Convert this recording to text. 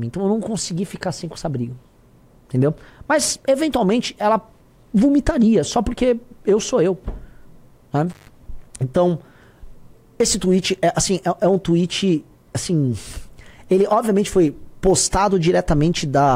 mim. Então eu não consegui ficar assim com essa briga. Entendeu? Mas, eventualmente, ela vomitaria, só porque eu sou eu. Né? Então, esse tweet, é, assim, é, é um tweet, assim... Ele, obviamente, foi postado diretamente